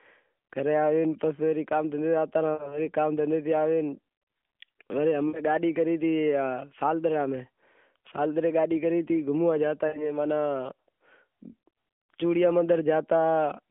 گھرے آوے پسے کام دہندہے ماتھے زاوتا رہاں کام دہندہے تے آوے پسے امڑے گاڈی کری تی ساڑدہرے میں، ساڑدہرے گاڈی کری ہتی گھوموا جاوتا ماناں چوڑیا مندر جاوتا